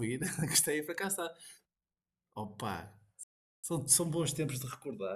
ouvir, gostei para cá está. Opa, são, são bons tempos de recordar.